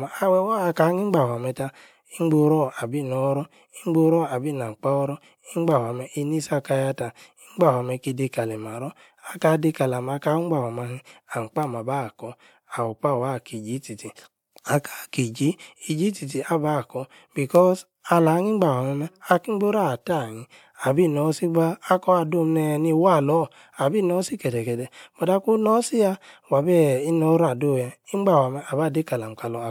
aaw. aka-nhi-ngbafwe ameh-tah ingboror-abi-nor-ror. ingboru-abi-nam-kpah oror. ngbafwe-ameh-inisi-akyatah. ngbafwe-ameh-ki-dei kali maror. akah-dei-kalam. aka-wi-ngbafwe ameh a hin alim-kpah,-maba-kor. awor-kpah. wah. kiji tchi-tchi, aka-kiji. iji tchi-tchi aba-kor. because alah kni-ngbafwe-ameh-meh. aki-ingboru-atanyi. abi-nor-isi-gbaah. akwan-dome. neeh ni-walor. abi-nor-si kete-keteh. but akun. nor-si-yah. wabeeh inor-ror adoyah ngbafwe-ameh aba-dei kalam-kalor